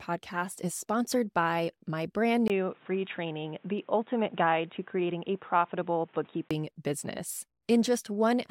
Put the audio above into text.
podcast is sponsored by my brand new free training, The Ultimate Guide to Creating a Profitable Bookkeeping Business. In just one